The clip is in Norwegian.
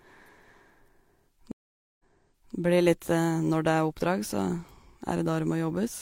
Blir litt, når det er oppdrag, så er det da det må jobbes.